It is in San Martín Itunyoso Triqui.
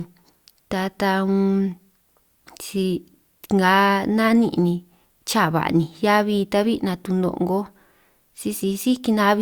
ta ta unn si nga na'nin' ni, chaa ba'ninj heabi ta'bi natuno' 'ngoj sisi síj kinabij